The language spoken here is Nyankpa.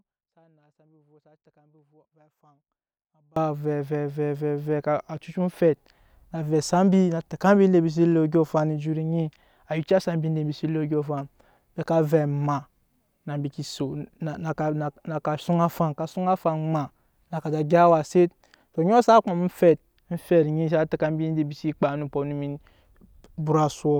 vɛ vɛ vɛ a ka cucuse na ni á cucu omfɛt ne na vɛse mbi na tɛka mbi yanda mbi see le odyɔŋ afaŋ ne ejut enyi na tɛka mbi yanda mbi se le odyɔŋ afaŋ ne ejut enyi na yucasa mbi na ka ze maa na mb ke son na ka suŋ afaŋ ka suŋ afaŋ ma o beya awa oset oŋɔ sa kpam omfɛt omfet onyi sa tɛka mbi yanda mbi see kpa onumpɔ na mbi bur asuɔ